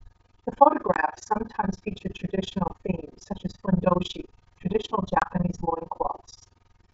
The photographs sometimes feature traditional themes, such as "fundoshi", traditional Japanese loincloths.